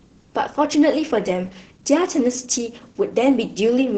but fortunately for them their tenacity would then be duly